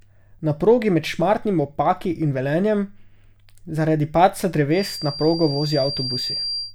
Na progi med Šmartnim ob Paki in Velenjem zaradi padca dreves na progo vozijo avtobusi.